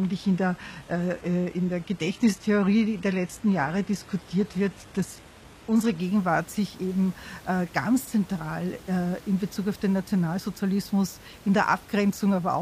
eigentlich in der, äh, äh, in der Gedächtnistheorie der letzten Jahre diskutiert wird, das unsere Gegenwart sich eben äh, ganz zentral äh, in Bezug auf den Nationalsozialismus in der Abgrenzung, aber